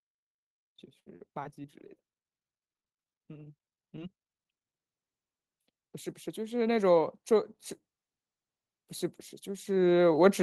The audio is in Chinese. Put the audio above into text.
就是吧唧之类的，嗯嗯。不是不是，就是那种周不是不是，就是我指的